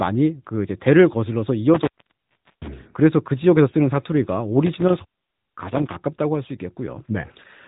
많이 그 이제 대를 거슬러서 이어져 그래서 그 지역에서 쓰는 사투리가 오리지널 가깝다고 할 수 있겠고요. 네.